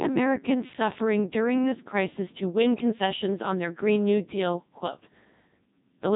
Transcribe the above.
American suffering during this crisis to win concessions on their Green New Deal, quote. The